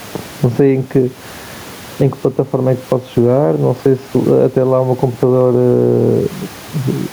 não sei em que, em que plataforma é que posso jogar, não sei se até lá o meu computador eh,